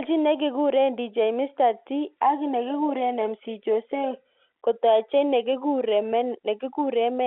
nekikure Dj Mr .T ak nekikure MC Jose kotajei nekikure